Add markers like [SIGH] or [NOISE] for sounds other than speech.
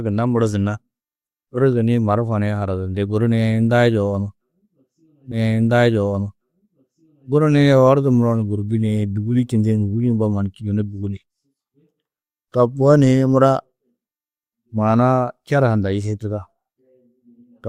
gunna muro [UNINTELLIGIBLE] ôroze nîi maarufa nii haradindi. Guru nii, ndai di owonu, guru nii oor du muro ni gûrbi nii, dûguli čindĩ ni, dûguli-ĩ mbo mannu [UNINTELLIGIBLE] To koo nii, mura maana-ã čera hundã yihitida.